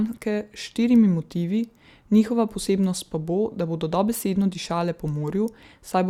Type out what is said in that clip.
znamke s štirimi motivi, njihova posebnost pa bo, da bodo dobesedno dišale po morju, saj